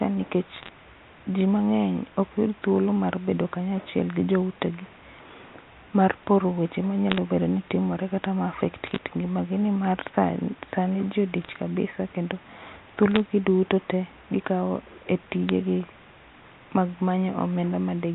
ka nikech jii mangeny ok yud thuolo mar bedo kanyachiel gi joute gi mar poro weche manyalo bedo ni timore kata ma affect kit ngimagi gi nimarsani jii odich kabisa kendo thuolo gi duto tee gikao e tijegi mar manyo omenda ma di